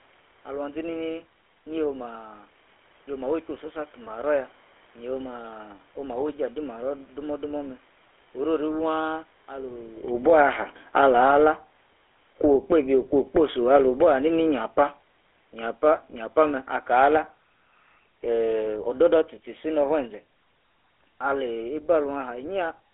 aluan zinini nio-maaah, yomah wuei-chu osoza aki-marror-yah. nomaah wueijei adi marror dumor-dumor meh, orori waah alooh-obwua aha, ala-lah kwone-kpeibio kun-okposi-oo'h, alo'h obwuor ani-ni nyiapah, nyiapa-nyiapah meh, akah- lah, eeeh odor-dor tchi-tchi isi nor-fuenzeh, aliii eibah aluan ha, nyi-yah